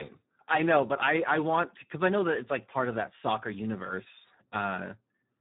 I, I know, but I I want because I know that it's like part of that soccer universe, uh,